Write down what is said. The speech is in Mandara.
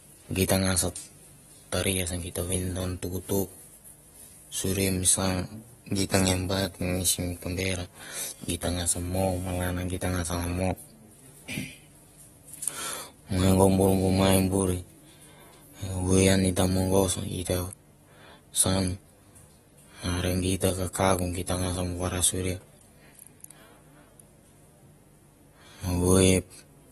geit ta ngas taria se geit ta ngas mo kalai simi inamon, geit ta ngas mo kalai simi inamon. geit tas ngas taria se geit ta vindon tuktuk suri misa sa gi teng nga bait ne sim kamber. Git ta ngas mo malan geit ta ngas mo. Me go bur bu mai buri evoi ian ita mogos ita saun are geit ta kakauk git ta ngas varasuria evioi e.